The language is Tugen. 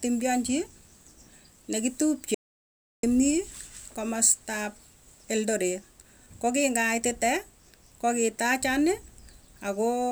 atembeanchi, nekitupche nekimii komastap eldoret kokingaitite, kokitachani akoo